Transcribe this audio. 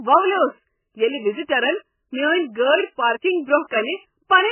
وولیوس ییٚلہ وزیٹرن میانہ گٲڑۍ پارکنگہِ برٛونٛہہ کنہ پنٕنۍ